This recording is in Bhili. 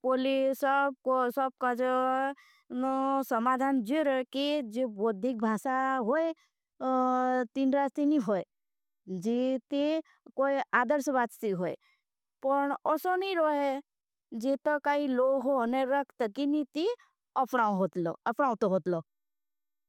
सब काजे। समाधान जिर की बुद्धिक भासा होई तीन। रास्तिनी होई जी ती कोई आदर्श बास्ति होई पण अशो नहीं रोहे। जी ता काई लोग हो होने रखता किनी ती अफ़राउतो होतलो।